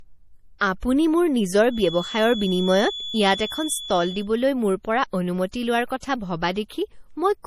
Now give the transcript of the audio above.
আপুনি মোৰ নিজৰ ব্যৱসায়ৰ বিনিময়ত ইয়াত এখন ষ্টল দিবলৈ মোৰ পৰা অনুমতি লোৱাৰ কথা ভবা দেখি মই